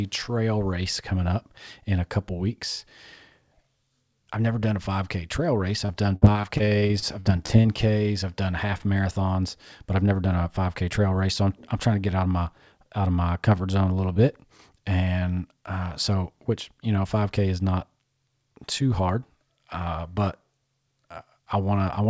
trail race coming up in a couple weeks. I've never done a 5K trail race. I've done 5Ks, I've done 10Ks, I've done half marathons, but I've never done a 5K trail race. So I'm, I'm trying to get out of my out of my comfort zone a little bit, and uh, so which you know 5K is not too hard, uh, but I want to I want